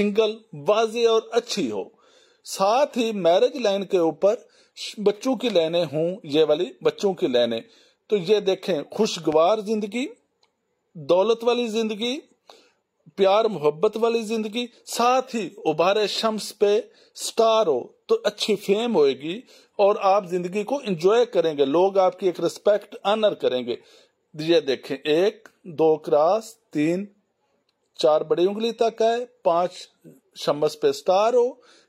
single वाजे और अच्छी हो साथ ही मैरिज लाइन के ऊपर बच्चों की लाइने हूं ये वाली बच्चों की लाइने तो ये देखें खुशगवार जिंदगी दौलत वाली जिंदगी प्यार मोहब्बत वाली जिंदगी साथ ही उभारे शम्स पे स्टार हो तो अच्छी फेम होएगी और आप जिंदगी को एंजॉय करेंगे लोग आपकी एक रिस्पेक्ट आनर करेंगे ये देखें एक दो क्रास तीन चार बड़ी उंगली तक है पांच शमस पे स्टार हो